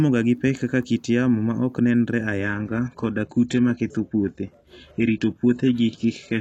gi pek kaka kit yamo ma ok nenre ayanga koda kute maketho puothe, e rito puothegi kik